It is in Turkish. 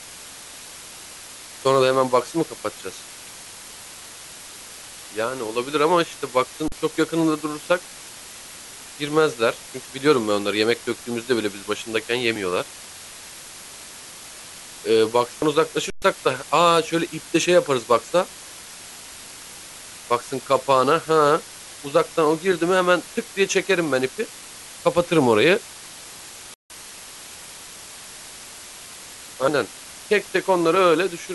Sonra da hemen box'ı mı kapatacağız? Yani olabilir ama işte baksın çok yakınında durursak Girmezler. Çünkü biliyorum ben onları. Yemek döktüğümüzde bile biz başındayken yemiyorlar. Ee, box'tan uzaklaşırsak da aa şöyle iple şey yaparız box'a. Box'ın kapağına ha. Uzaktan o girdi mi hemen tık diye çekerim ben ipi. Kapatırım orayı. Aynen. Tek tek onları öyle